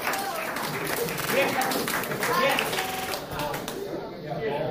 Yeah. yeah.